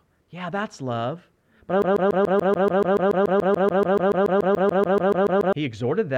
yeah, that's love. But I He exhorted